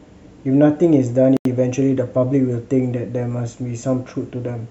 if nothing is done eventually the public will think that there must be some truth to them